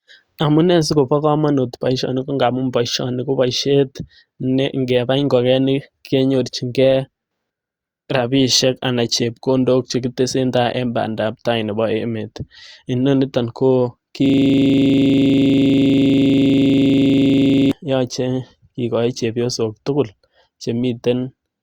Amunee sikobit komonut boishoni ko amun boishoni ko boishet ne ingebai ingokenik kenyorchigee rabishek anan chepkondok chekitesen tai en pandap tai nebo nebo emet, inoniton koo yoche kikochi chepyosok tukul chemiten